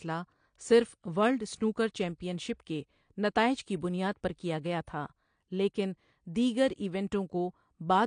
صرف world snooker championship کے نتائج کی بنیاد پر کیا گیا تھا، لیکن دیگر ایونٹوں کو بعد